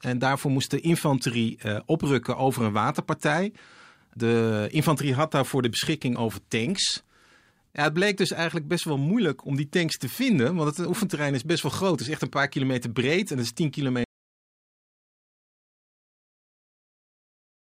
En daarvoor moest de infanterie eh, oprukken over een waterpartij. De infanterie had daarvoor de beschikking over tanks. Ja, het bleek dus eigenlijk best wel moeilijk om die tanks te vinden. Want het oefenterrein is best wel groot. Het is echt een paar kilometer breed en het is 10 kilometer